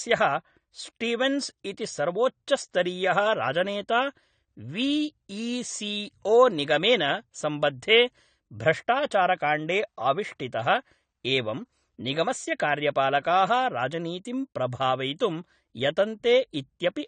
Stevens इति सर्वोच्चस्तरीयः राजनेता वी ई सी ओ निगमेन सम्बद्धे भ्रष्टाचारकाण्डे आविष्टितः एवं निगमस्य कार्यपालकाः राजनीतिं प्रभावयितुं यतन्ते इत्यपि